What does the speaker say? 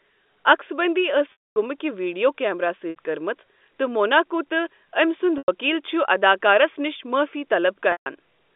عقسبندی ٲسٕکھ كمبہٕ كہ ویڈیو کیمرا سۭتۍ كٔرمٕژ ، تہٕ موناکو تہٕ أمۍ سُنٛد ؤکیٖل چھ اداکارس نش معٲفی طلب کران۔